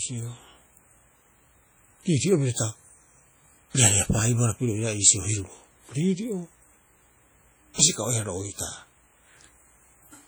husiroo. Riiri'o biru ta reareapaaibohara pirio oiraae iisio hiruroo. Bo riiri'o, ta pasika'oehara ro oitaa,